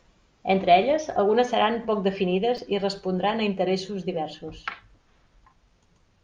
Entre elles, algunes seran poc definides i respondran a interessos diversos.